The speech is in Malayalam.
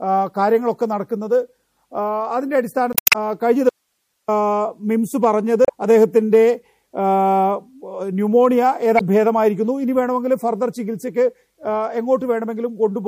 കാര്യങ്ങളൊക്കെ നടക്കുന്നത് അതിൻ്റെ അടിസ്ഥാനത്തിലാണ് കഴിഞ്ഞ മിംസ് പറഞ്ഞത് അദ്ദേഹത്തിൻ്റെ ന്യൂമോണിയ ഏതാണ്ട് ഭേദമായിരിക്കുന്നു ഇനി വേണമെങ്കിൽ ഫർദർ ചികിത്സയ്ക്ക് എങ്ങോട്ട് വേണമെങ്കിലും